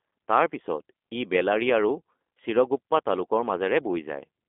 তাৰ পিছত ই বেলাৰী আৰু চিৰগুপ্পা তালুকৰ মাজেৰে বৈ যায়।